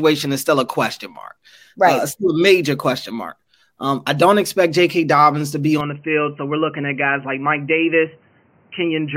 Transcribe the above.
situation is still a question mark. Uh, right. Uh, still a major question mark. Um, I don't expect J.K. Dobbins to be on the field. So we're looking at guys like Mike Davis, Kenyon